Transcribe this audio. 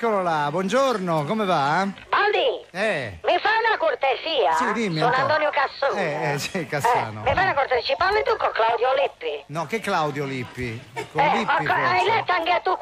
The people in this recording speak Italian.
Eccolo là, buongiorno, come va? Aldi, eh. mi fai una cortesia? Sì, dimmi. Sono Antonio, Antonio Cassano. Eh, eh, sì, Cassano. Eh, mi fai una cortesia, parli tu con Claudio Lippi? No, che Claudio Lippi? Con eh, Lippi ma, Hai letto anche tu